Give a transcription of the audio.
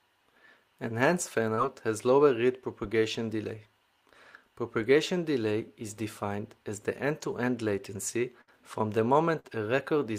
Enhanced fanout has lower read propagation delay. Propagation delay is defined as the end-to-end -end latency from the moment a record